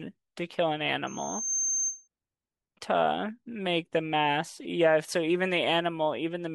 to kill an animal to make the mass. Yeah, so even the animal, even the